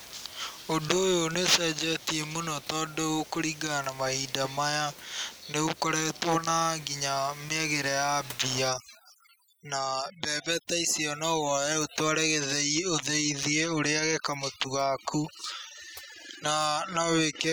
Ũndũ ũyũ nĩ ũcenjetie mũno tondũ kũringana na mahinda maya nĩ gũkoretwo na nginya mĩagĩre ya mbia na mbembe ta icio no woye ũtware gĩthĩi ũthĩithie, ũrĩage kamũtu gaku na no wĩke